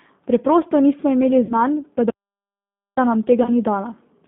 Preprosto nismo imeli znanj, nam tega ni dala.